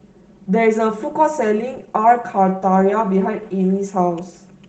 there is a food court selling Air Karthira behind Amey's house